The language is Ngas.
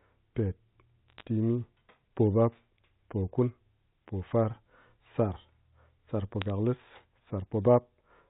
pet, pimi, pobap, pokun, pofar. sar, sar po galis, sar po bap,